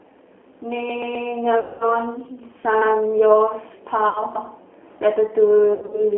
Naengmyeon Samgyeopsal Ratatouille